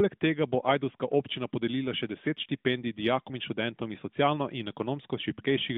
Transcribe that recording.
Poleg tega bo ajdovska občina podelila še deset štipendij dijakom in študentom iz socialno in ekonomsko šibkejših